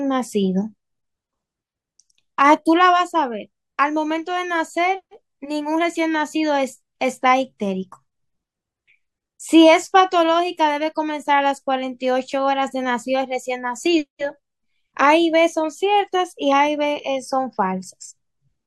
nacido, ah, tú la vas a ver. Al momento de nacer, ningún recién nacido es- está ictérico. Si es patológica, debe comenzar a las 48 horas de nacido el recién nacido. A y B son ciertas y A y B eh, son falsas.